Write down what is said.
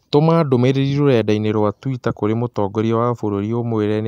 Tũma ndũmĩrĩri rũrenda - ĩni rũa tũita kũrĩ mũtongoria wa bũrũri ũmũire nĩ